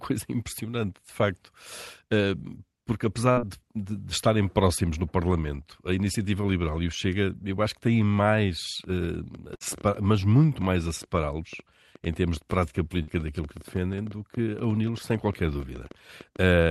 coisa impressionante, de facto, porque apesar de, de, de, estarem próximos no Parlamento, a Iniciativa Liberal e o Chega, eu acho que têm mais, uh, eh, separar, mas muito mais a separá-los em termos de prática política daquilo que defendem do que a uni-los sem qualquer dúvida. Uh,